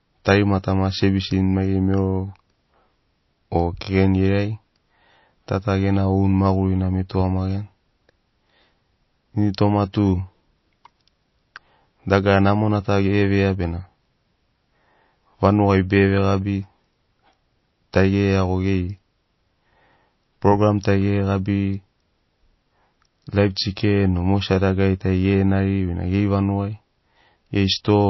tarimata maki asi e bisini mai geri mero o kekeni geri ai ta ta gena oun magurina mogo e tugamagiani ini toma tu dagara namona ta gere veia bena vanugai bere vegabi tari gereiago geri program tari gere gabiri laiv chiken o mogesina dagarari tari genariri bena geri vanugai stoa